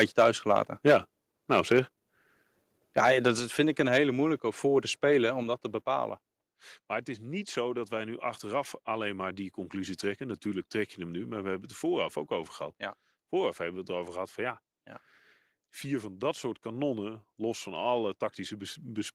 had je thuis gelaten? Ja, nou zeg. Ja, dat vind ik een hele moeilijke voor de spelen om dat te bepalen. Maar het is niet zo dat wij nu achteraf alleen maar die conclusie trekken. Natuurlijk trek je hem nu, maar we hebben het vooraf ook over gehad. Ja. Vooraf hebben we het erover gehad van ja, ja. vier van dat soort kanonnen, los van alle tactische